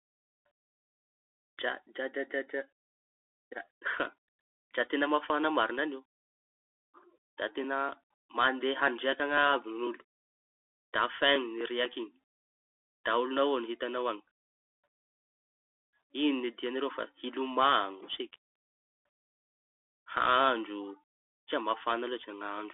dra dra dra teña mafaña mariñy an'io. Da teña mandeha andriaky añy àby ny olo da feño ny riaky iñy. Da oloñy hitañao añy ;iñy tiañereo fa ilomaño seky handro satria mafña loatsy ny andro